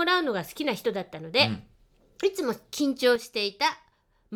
らうのが好きな人だったので、うん、いつも緊張していた